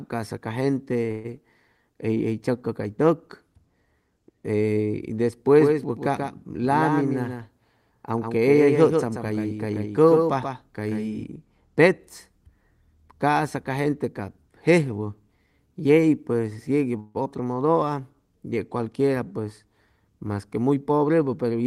ca'sa ca gente hʉy hʉy tzʉcʉ cay tʉk e despues pues cap lamina aunque eya hʉy jʉcham cay cay cʉpa cay petz ca'sa ca gente cap jejwʉ yei pues yeg otro mʉdʉam yeg cualquiera pues masque muy pobrepʉ pero